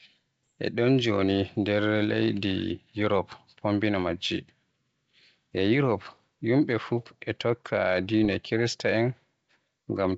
e ɗon joni nder leyde Urop, fombina majji. E Rome yimɓe fuf e tokka diina Kirista ngam e